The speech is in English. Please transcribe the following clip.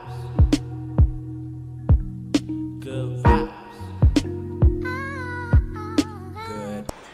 good vibes. Good.